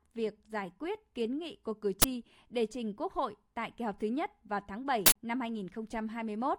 việc giải quyết kiến nghị của cử tri để trình Quốc hội tại kỳ họp thứ nhất vào tháng 7 năm 2021.